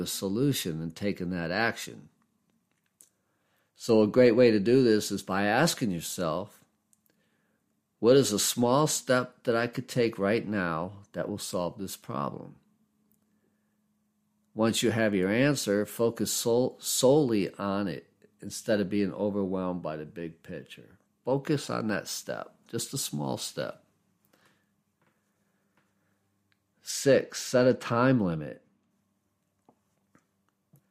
a solution and taking that action. So, a great way to do this is by asking yourself, what is a small step that I could take right now that will solve this problem? Once you have your answer, focus sol- solely on it instead of being overwhelmed by the big picture. Focus on that step, just a small step. Six, set a time limit.